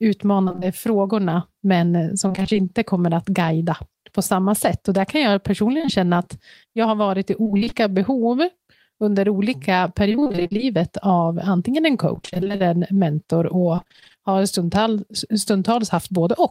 utmanande frågorna, men eh, som kanske inte kommer att guida på samma sätt. Och där kan jag personligen känna att jag har varit i olika behov under olika perioder i livet av antingen en coach eller en mentor och har stundtals, stundtals haft både